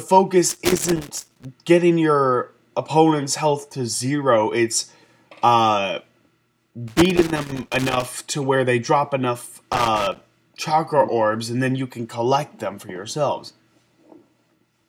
focus isn't getting your opponent's health to zero. It's uh, beating them enough to where they drop enough uh, chakra orbs, and then you can collect them for yourselves,